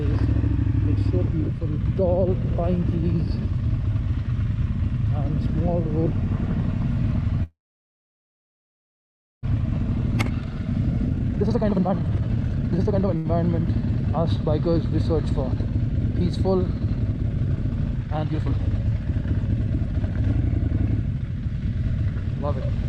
place it's so beautiful tall pine trees and small road this is the kind of environment this is the kind of environment us bikers we search for peaceful and beautiful love it